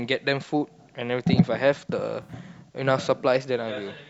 get them food and everything If I have the enough supplies then I do